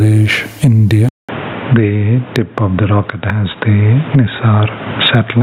Pradesh, India. The tip of the rocket has the NISAR satellite.